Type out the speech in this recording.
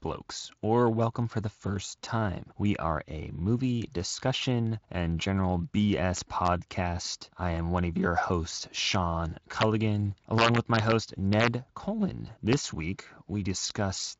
Blokes, or welcome for the first time. We are a movie discussion and general BS podcast. I am one of your hosts, Sean Culligan, along with my host, Ned Colin. This week, we discuss